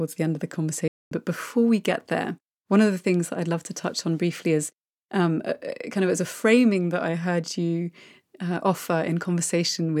towards the end of the conversation. But before we get there, one of the things that I'd love to touch on briefly is um, kind of as a framing that I heard you uh, offer in conversation